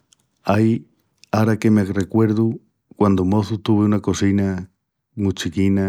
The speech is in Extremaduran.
Ai, ara que me recuerdu, quandu moçu tuvi una cosina mu chiquina